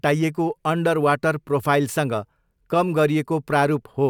घटाइएको अन्डरवाटर प्रोफाइलसँग कम गरिएको प्रारूप हो।